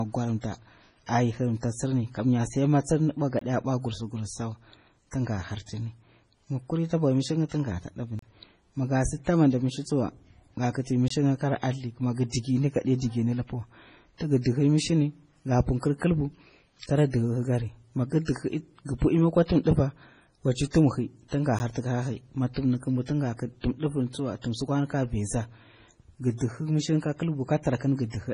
gwarinta ayihirimta tsirni kamya sai mi tsirni bwa gada bwa gurus gurusawa tinga hartini mig kuri tabwa mishirnga tinga ta divini. Mi gasi ta manda mishi tsuwu, ga kiti mishirnga kara ahathi migi dikini ga de dikini lipwa ti gi dihhi mishini ga punkir kilbu kara dihhi ki kari, migi dihhi eh gi pu imi kwa tuhum diva waci tuhumir khi tinga harti ka khi mi tuhumni kin nbwa tinga kit tum divin tswuwa tuhummur sukwani kag vesa gi dihhi mishirnga ka kilbu ka targun gi dihhida.